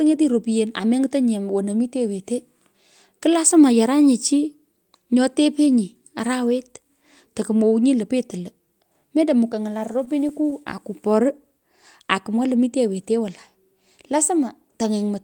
tuny’etinyi ropyen amenyutonyinye wono mitenyi wete ka lazima yuronyi chi nyo tepenyi arawet. tukumwounyi lo petei lo mendo mukoi ny’alan ropyeniku akuporu akumwaa lo mitenyi wete walai. lazima ptangenymot